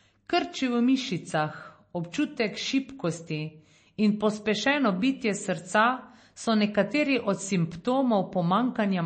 Krči v mišicah, občutek šibkosti in pospešeno bitje srca so nekateri od simptomov pomanjkanja